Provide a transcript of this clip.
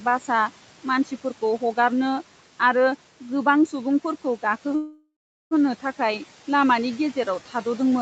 बासआ मानसिफोरखौ हगारनो आरो गोबां सुबुंफोरखौ गाखोहोनो थाखाय लामानि गेजेराव थाद'दोंमोन।